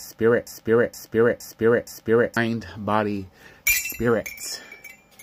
spirit mind, body, spirit.